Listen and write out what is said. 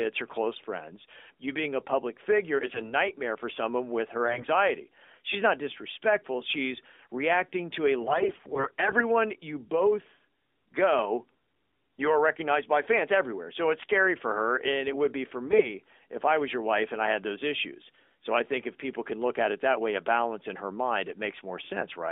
her close friends. You being a public figure is a nightmare for someone with her anxiety. She's not disrespectful. She's reacting to a life where everyone you both go you are recognized by fans everywhere. So it's scary for her, and it would be for me if I was your wife and I had those issues. So I think if people can look at it that way, a balance in her mind, it makes more sense,